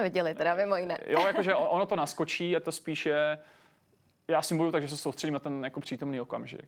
viděli teda, eh, mimo jiné. Jo, jakože ono to naskočí a to spíše. je, já si budu tak, že se soustředím na ten jako přítomný okamžik,